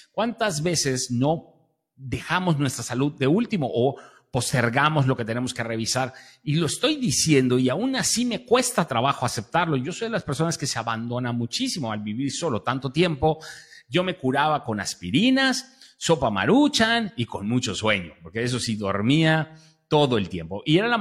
¿Cuántas veces no dejamos nuestra salud de último o postergamos lo que tenemos que revisar. Y lo estoy diciendo y aún así me cuesta trabajo aceptarlo. Yo soy de las personas que se abandona muchísimo al vivir solo tanto tiempo. Yo me curaba con aspirinas, sopa maruchan y con mucho sueño, porque eso sí dormía todo el tiempo. Y era la